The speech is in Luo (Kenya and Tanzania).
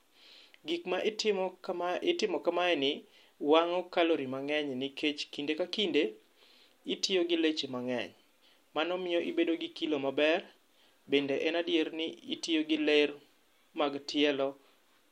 Gik ma itimo kamaeni wang'o calorie mang'eny nikech kinde ka kinde itiyogi leche mang'eny. Mano miyo ibedo gi kilo maber bende en adier ni itiyogi ler mag tielo